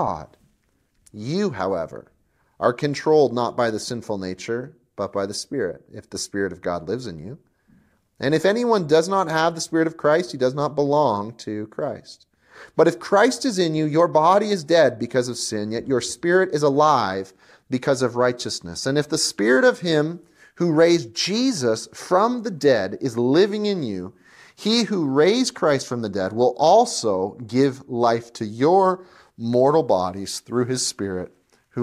God. You, however, are controlled not by the sinful nature, but by the Spirit, if the Spirit of God lives in you. And if anyone does not have the Spirit of Christ, he does not belong to Christ. But if Christ is in you, your body is dead because of sin, yet your spirit is alive because of righteousness. And if the Spirit of Him who raised Jesus from the dead is living in you, he who raised Christ from the dead will also give life to your mortal bodies through his Spirit who